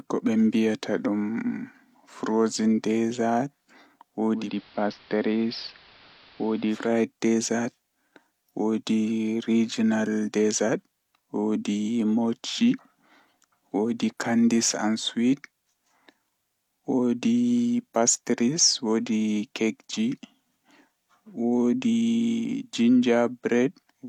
paɗe peeka, woodi sandal, woodi jei don forti bedo wiya dum flat, woodi jei jogata kooli, woodi jei borne, woodi jei ɓeɗon viya dum buut wakkati go, qoodi pade ndiyam, woodi jei ɓeɗon naftira dum haa ngesa malla haa nder loope, woodi jei don mabbi dow kooli